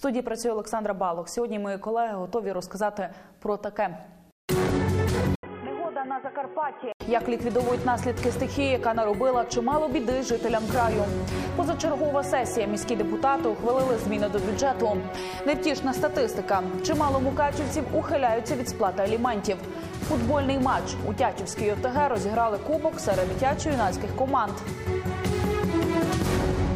студії працює Олександра Балок. Сьогодні мої колеги готові розказати про таке. Негода на Закарпатті. Як ліквідовують наслідки стихії, яка наробила чимало біди жителям краю. Позачергова сесія міські депутати ухвалили зміни до бюджету. Невтішна статистика: чимало мукачівців ухиляються від сплати аліментів. Футбольний матч у Тячівській ОТГ розіграли кубок серед дитячо-юнацьких команд.